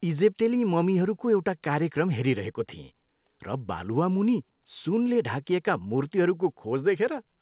इजिप्टेली ममीहरूको एउटा कार्यक्रम हेरिरहेको थिएँ र बालुवा मुनि सुनले ढाकिएका मूर्तिहरूको खोज देखेर